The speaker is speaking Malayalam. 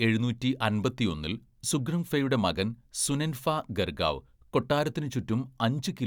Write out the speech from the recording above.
എഴുന്നൂറ്റി അമ്പത്തിയൊന്നില്‍ സുഖ്രുങ്‌ഫയുടെ മകൻ സുനെൻഫാ ഗർഗാവ് കൊട്ടാരത്തിന് ചുറ്റും അഞ്ച്‌